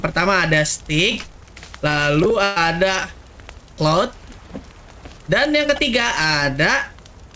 pertama ada stick, lalu ada cloud, dan yang ketiga ada